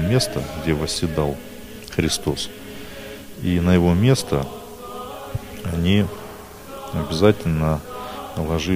место, где восседал Христос. И на его место они обязательно ложили